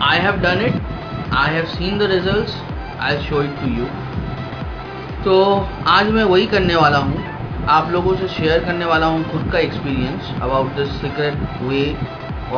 I have done it I have seen the result I show it to you तो आज मैं वही करने वाला हूँ आप लोगों से शेयर करने वाला हूँ खुद का experience about this secret way